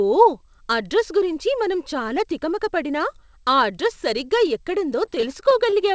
Address గురించి మనం చాలా తికమక పడినా, ఆ అడ్రస్ సరిగ్గా ఎక్కుడుందో తెలుసుకోగలిగావు.